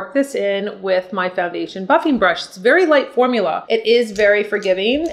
this in with my foundation buffing brush. It's very light formula. It is very forgiving.